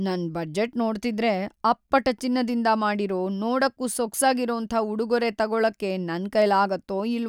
ನನ್ ಬಜೆಟ್ ನೋಡ್ತಿದ್ರೆ, ಅಪ್ಪಟ ಚಿನ್ನದಿಂದ ಮಾಡಿರೋ, ನೋಡಕ್ಕೂ ಸೊಗ್ಸಾಗಿರೋಂಥ ಉಡುಗೊರೆ ತಗೊಳಕ್ಕೆ ನನ್ಕೈಲಾಗತ್ತೋ